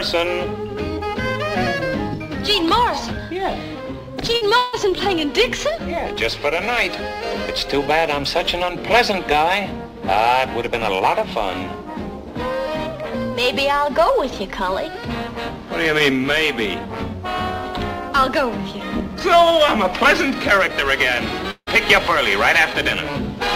person. Gene Morrison? Yeah. Gene Morrison playing in Dixon? Yeah, just for night. It's too bad I'm such an unpleasant guy. Ah, it would have been a lot of fun. Maybe I'll go with you, Cully. What do you mean, maybe? I'll go with you. So I'm a pleasant character again. pick you up early, right after dinner.